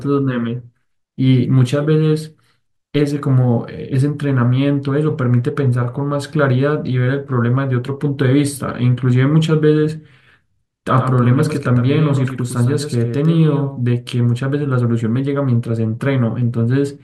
esos memes. Y muchas veces ese como eh, ese entrenamiento, eso permite pensar con más claridad y ver el problema de otro punto de vista, e inclusive muchas veces a problemas que también o circunstancias que he tenido, de que muchas veces la solución me llega mientras entreno. Entonces,